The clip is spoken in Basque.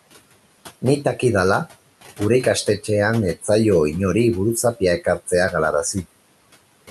Nik dakidala gure ikastetxean ez zaio inori buruzapia ekartzea galarazi.